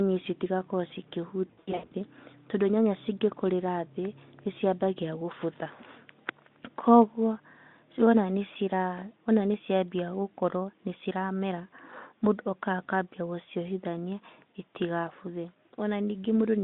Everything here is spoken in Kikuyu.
nyanya icio itigakorwo cikĩhutia thĩ, tondũ nyanya cingĩkũrĩra thĩ nĩciambagia gũbutha. Koguo wona nĩ ciambia gũkorwo nĩciramera mũndũ okaga akambia gũciohithania itigabuthe. Ona ningĩ mũndũ nĩ